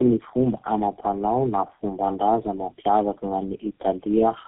gny fomba amam-panao na fomban-draza mampiavaky gn'any Italia